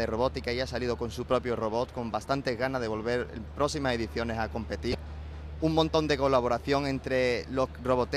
de robótica y ha salido con su propio robot con bastante ganas de volver en próximas ediciones a competir un montón de colaboración entre los roboteros